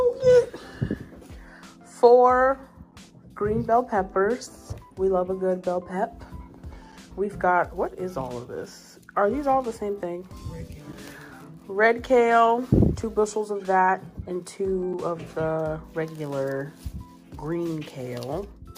don't get four green bell peppers we love a good bell pep. We've got, what is all of this? Are these all the same thing? Red kale. Red kale, two bushels of that, and two of the regular green kale.